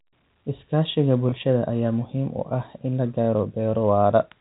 Iskaashiga bulshada ayaa muhiim u ah in la gaaro beero waara.